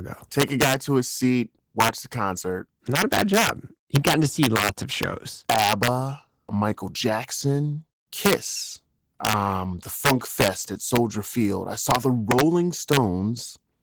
Take a guy to his seat, watch the concert. Not a bad job. He'd gotten to see lots of shows ABBA, Michael Jackson, Kiss, um, the Funk Fest at Soldier Field. I saw the Rolling Stones